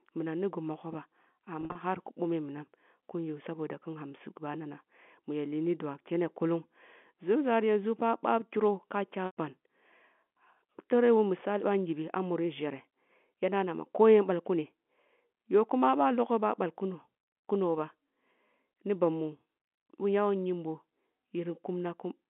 minam ni gi mogho ba amma har ku ɓome minam kin yu saboda kin amsi gib a nana mu ya lini duah a kkene kullung, zumza ri yanzu fa bwakiro ka kya ban boh terehwun misali ba ngibi a muri nzere y ana ma ko yen goal kune yoh kurna boh a logoh boh a balkuno kuno bani bamu bohyawo nyim boh yirin kumna kun